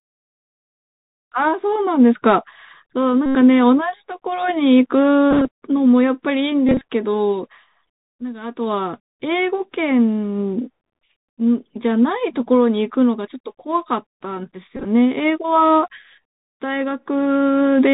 あ、そうなんですか。そう、なかね、同じところに行くのもやっぱりいいんですけど、なんかあとは、英語圏んじゃないところに行くのがちょっと怖かったんですよね。英語は、大学